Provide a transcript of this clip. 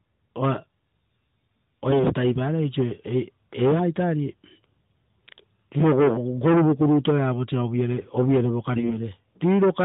oa oa- oa- iava taviparai oiso evaa ita ari riro goru vuku rutua eva vosa, vosa uvu iare vokari vere. Riro